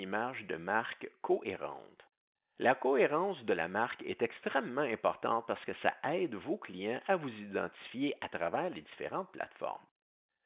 image de marque cohérente. La cohérence de la marque est extrêmement importante parce que ça aide vos clients à vous identifier à travers les différentes plateformes.